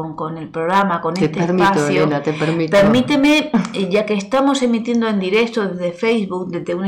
con, el programa, con este espacio. te permito. Permíteme, eh, ya que estamos emitiendo en directo desde Facebook, desde un